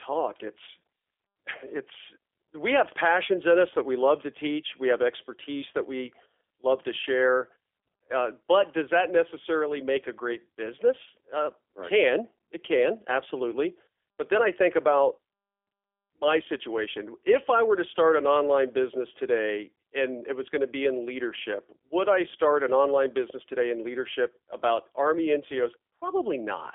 talk. It's, it's, we have passions in us that we love to teach. We have expertise that we love to share. Uh, but does that necessarily make a great business? Uh, right. Can it can absolutely. But then I think about my situation. If I were to start an online business today, and it was going to be in leadership, would I start an online business today in leadership about Army NCOs? Probably not.